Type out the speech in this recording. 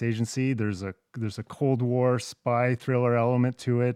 Agency. There's a there's a Cold War spy thriller element to it.